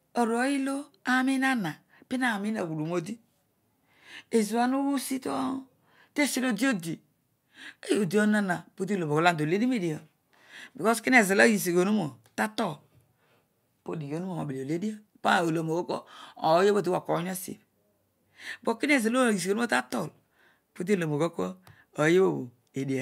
arooy olo amuana pina mis aghuduio odi ezobho ana usi tesiolo odi odi odia hoon ana podi ologhom agho ana doledio median because kine zolo agbisigh ohuma tatool podigho ohuma mobele ole ediah pa ologbom oghokua ooy obho dikua bho okoin hasibh but kinezolo aghisigh ohuma tato̱o̱l peedi ologhom oghol kua ooy obhobho edian